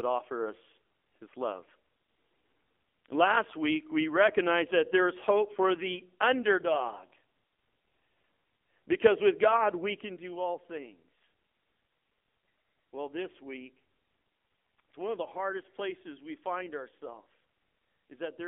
offer us his love. Last week, we recognized that there is hope for the underdog. Because with God, we can do all things. Well, this week, it's one of the hardest places we find ourselves is that there's